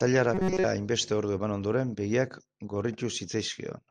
Pantailara begira hainbeste ordu eman ondoren begiak gorritu zitzaizkion.